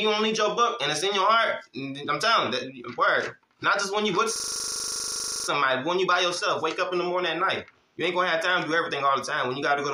you don't need your book and it's in your heart, I'm telling you, that word. Not just when you with somebody, when you by yourself, wake up in the morning at night. You ain't gonna have time to do everything all the time. When you gotta go